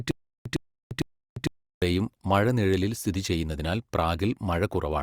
സുഡേറ്റുകളുടെയും മഴനിഴലിൽ സ്ഥിതിചെയ്യുന്നതിനാൽ പ്രാഗിൽ മഴ കുറവാണ്.